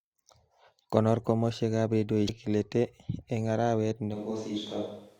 Konor komoshekab redoishekab lete eng arawet nekosirtoy